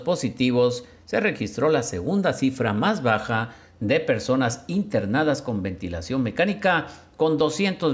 positivos se registró la segunda cifra más baja de personas internadas con ventilación mecánica con 221